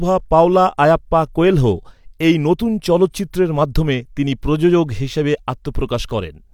Paulo Ayyappa Coelho এই নতুন চলচ্চিত্রের মাধ্যমে তিনি প্রযোজক হিসেবে আত্মপ্রকাশ করেন।